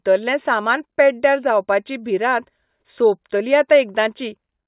भितरलें सामान पेड्ड्यार जावपाची भिरांत सोंपतली आतां एकदाचीं.